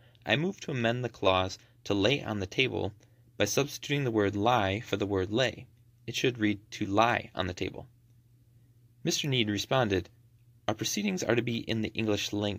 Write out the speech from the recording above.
I move to amend the clause to lay on the table by substituting the word lie for the word lay. It should read to lie on the table. Mr. Need responded, Our proceedings are to be in the English